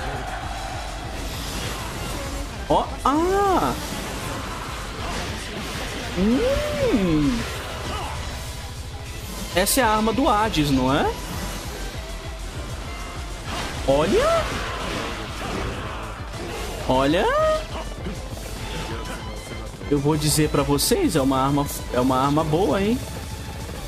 Ó. Oh, ah! Hum. Essa é a arma do Hades, não é? Olha! Olha! Eu vou dizer pra vocês, é uma arma, é uma arma boa, hein?